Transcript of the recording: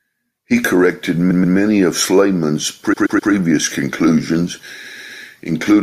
He corrected many of Schliemann's previous conclusions, including